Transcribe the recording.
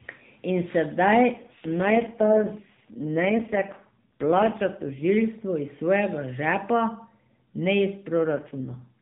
In sedaj naj ta znesek plača tožilstvo iz svojega žepa, ne iz proračuna.